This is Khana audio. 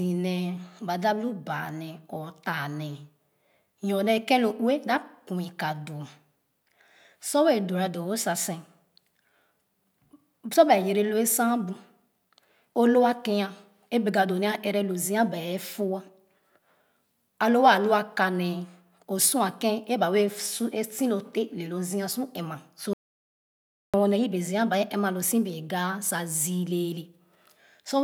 nee ba da lu baa nee or taa nee nyone ken lo ue dap kui ka doo sor wɛɛ dora doo wo sa sen sor baa yere lo esaan bu o lo akeh e bɛga doo nee ɛrɛ loo zia baa fo'a alo waa lua kane o sua ken eba wɛɛ su esi loo te'h ne lo zia kuma so anyone yebe lo zia ba kuma lo so bee ga sa zii lɛɛlɛ sor